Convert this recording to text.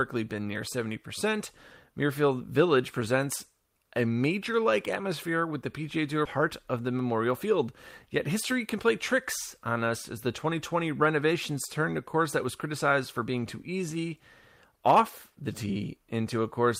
been near 70%, Muirfield Village presents a major like atmosphere with the PGA Tour part of the Memorial Field. Yet history can play tricks on us as the 2020 renovations turned a course that was criticized for being too easy off the tee into a course